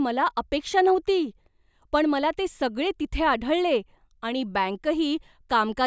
मला अपेक्षा नव्हती, पण मला ते सगळे तिथे आढळले आणि बँकही